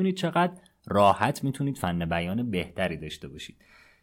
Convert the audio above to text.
چقدر راحت میتونید فن بیان بهتری داشته باشید